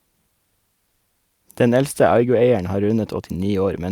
Den eldste Aygo-eieren har rundet 89 år,